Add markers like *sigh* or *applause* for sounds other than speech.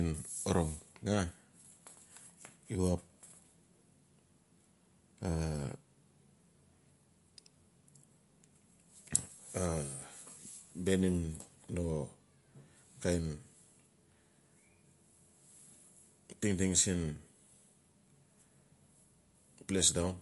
orong a. u xap a *hesitation* bianim no kain tingting siin ples daun